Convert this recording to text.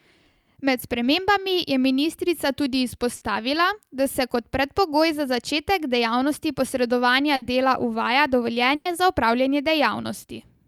Med spremembami je ministrica tudi izpostavila, da se kot predpogoj za začetek dejavnosti posredovanja dela uvaja dovoljenje za opravljanje dejavnosti.